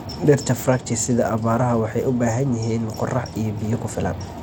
Dhirta fructi sida aabbaaraha waxay u baahan yihiin qorax iyo biyo ku filan.